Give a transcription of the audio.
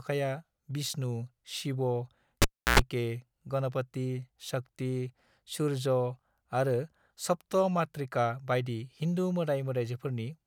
मुसुखाया विष्णु, शिव, कार्तिकेय, गणपति, शक्ति, सूर्य आरो सप्त मातृका बायदि हिन्दु मोदाइ-मोदाइजोफोरनि